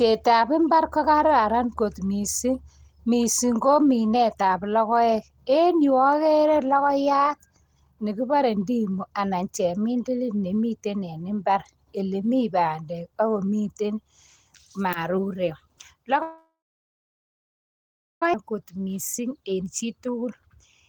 Boishietab imbar kokararan kot missing, missing ko minetab logoek, en yuh okere logooyat nekibore indimu anan chemindilil. Nemitet en imbar ele mi bandek ak komiten marurek. kot missing en chitugul,